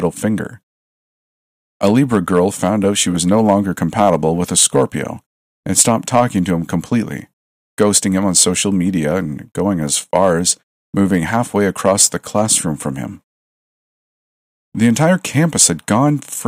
finger. A Libra girl found out she was no longer compatible with a Scorpio and stopped talking to him completely, ghosting him on social media and going as far as moving halfway across the classroom from him. The entire campus had gone freaking